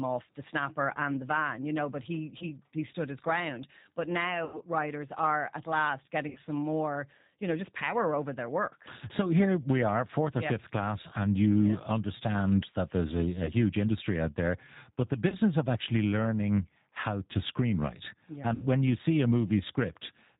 off the snapper and the van you know but he he he stood his ground but now writers are at last getting some more you know, just power over their work. So here we are, fourth or yeah. fifth class, and you yeah. understand that there's a, a, huge industry out there, but the business of actually learning how to screenwrite. Yeah. And when you see a movie script,